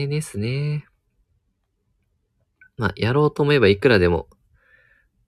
SNS ね。まあ、やろうと思えばいくらでも、